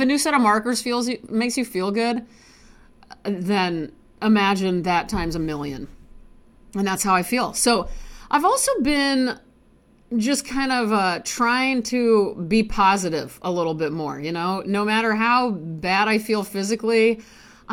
a new set of markers feels you, makes you feel good, then imagine that times a million. And that's how I feel. So, I've also been just kind of uh, trying to be positive a little bit more, you know? No matter how bad I feel physically,